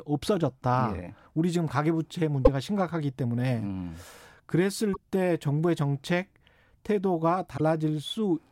없어졌다. 예. 우리 지금 가계부채 문제가 심각하기 때문에 음. 그랬을 때 정부의 정책 태도가 달라질 수